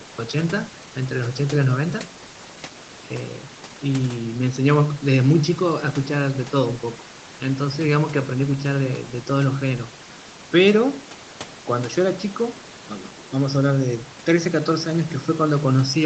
80, entre los 80 y los 90. eh, y me enseñó desde muy chico a escuchar de todo un poco. Entonces, digamos que aprendí a escuchar de, de todos los géneros. Pero cuando yo era chico, vam- vamos a hablar de 13 14 años, que fue cuando conocí